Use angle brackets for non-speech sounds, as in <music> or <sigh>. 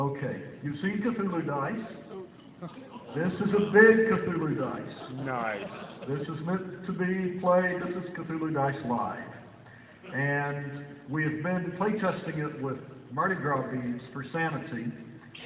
Okay, you've seen Cthulhu Dice. <laughs> This is a big Cthulhu dice. Nice. This is meant to be played. This is Cthulhu Dice Live. And we have been playtesting it with Mardi Gras beads for sanity.